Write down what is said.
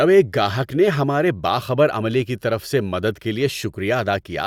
ایک گاہک نے ہمارے باخبر عملے کی طرف سے مدد کے لیے شکریہ ادا کیا